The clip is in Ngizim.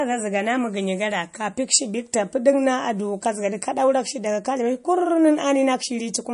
Gaaza zəga naa məgənyi gara ka pikshi bikto pəɗək naa adumau ka ɗaurak shi daga ka dlamik shi kwa nən aa ni nakshi ii gi ci kuma